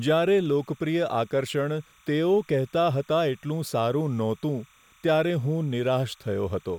જ્યારે લોકપ્રિય આકર્ષણ તેઓ કહેતા હતા એટલું સારું નહોતું ત્યારે હું નિરાશ થયો હતો.